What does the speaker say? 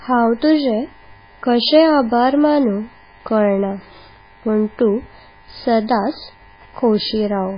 हांव तुजे कश्ये आभार मानूं कलना पण तूं सदांच खुश्शी राहो।